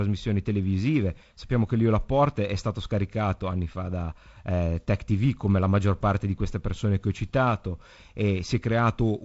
trasmissioni televisive. Sappiamo che Lio Laporte è stato scaricato anni fa da eh, Tech TV, come la maggior parte di queste persone che ho citato, e si è creato